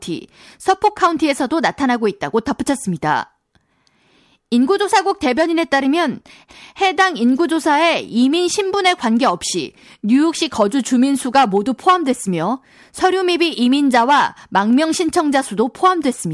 서포 카운티에서도 나타나고 있다고 덧붙였습니다. 인구조사국 대변인에 따르면 해당 인구조사에 이민 신분에 관계없이 뉴욕시 거주 주민 수가 모두 포함됐으며 서류 미비 이민자와 망명 신청자 수도 포함됐습니다.